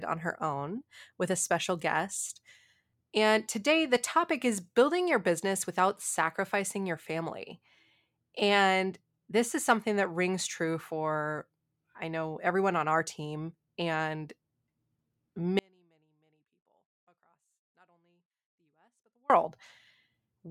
on her own with a special guest. And today the topic is building your business without sacrificing your family. And this is something that rings true for I know everyone on our team and many, world.